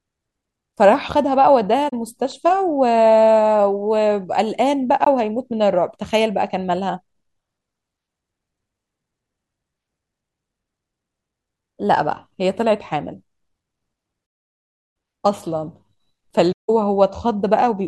فراح خدها بقى وداها المستشفى و... وقلقان بقى وهيموت من الرعب تخيل بقى كان مالها لا بقى هي طلعت حامل اصلا فاللي هو هو اتخض بقى وبيقول